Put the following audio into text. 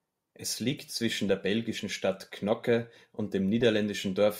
Es liegt zwischen der belgischen Stadt Knokke und dem niederländischen Dorf